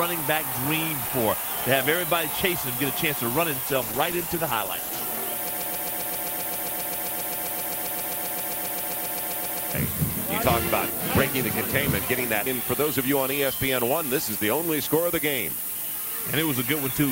running back dreamed for to have everybody chasing him, get a chance to run himself right into the highlights You talk about breaking the containment, getting that in. For those of you on ESPN1, this is the only score of the game. And it was a good one, too.